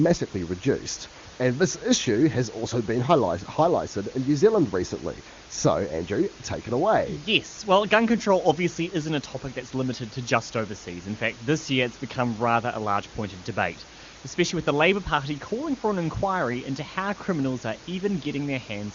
dramatically reduced, and this issue has also been highlight- highlighted in New Zealand recently. So, Andrew, take it away. Yes, well, gun control obviously isn't a topic that's limited to just overseas. In fact, this year it's become rather a large point of debate, especially with the Labour Party calling for an inquiry into how criminals are even getting their hands